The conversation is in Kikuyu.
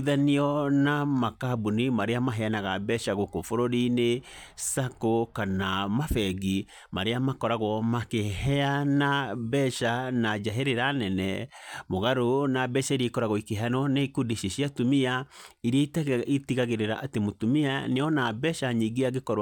ikĩringithanio na makambuni marĩa maheyanaga mbeca gũkũ bũrũri-inĩ, Sacco, kana mabengi, marĩa makoragwo makĩheyana mbeca na njahĩrĩra nene, mũgarũ na mbeca iria ikoragwo ikĩheyanwo nĩ ikundi ici cia tumia, iria ite itigagĩrĩra atĩ mũtumia nĩona mbeca nyingĩ angĩkorwo